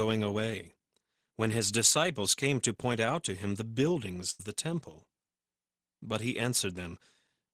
going away, when his disciples came to point out to him the buildings of the temple. But he answered them,